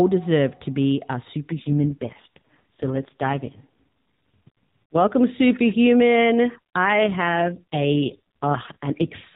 deserve to be our superhuman best. So let's dive in. Welcome, superhuman. I have a uh, an